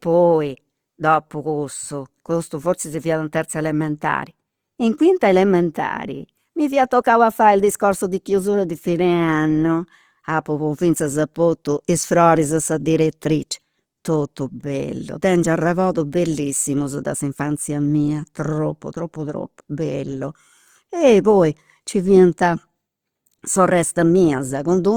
poi dopu cussu, custu fotzis fiat in terza elementari in quinta elementari mi fiat toccau a fai il discorso di chiusura di fine anno. Apu finzas aportu is froris a sa direttrice, totu bellu, tengiu arregordus bellissimus de s'infanzia mia, tropu tropu tropu, bellu. poi nci fiant sorrestas mias, cun d'una